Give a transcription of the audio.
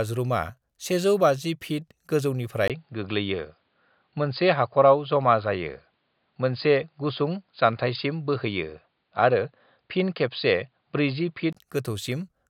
"दैबाज्रुमा 150 फीट गोजौनिफ्राय गोग्लैयो, मोनसे हाख'राव जमा जायो, मोनसे गुसुं जानथायसिम बोहैयो आरो फिन खेबसे 40 फीट गोथौसिम